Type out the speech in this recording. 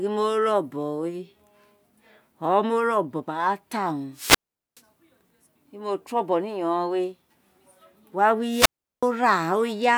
gin mo ré obon wé, or mo ré ọbọn gbara ta urun bi mo to ọbọn ni iyonghon wé, wa hi ora aghan